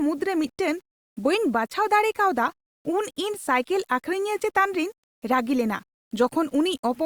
ᱢᱩᱫᱽᱨᱮ ᱢᱤᱫᱴᱟᱝ ᱵᱟᱹᱧ ᱵᱟᱪᱷᱟᱣ ᱫᱟᱲᱮ ᱠᱟᱣᱫᱟ ᱩᱱ ᱤᱧ ᱥᱟᱭᱠᱮᱞ ᱟᱠᱷᱨᱤᱧᱤᱭᱟᱹ ᱪᱮᱛᱟᱱ ᱨᱤᱧ ᱨᱟᱹᱜᱤ ᱞᱮᱱᱟ ᱡᱚᱠᱷᱚᱱ ᱩᱱᱤᱭ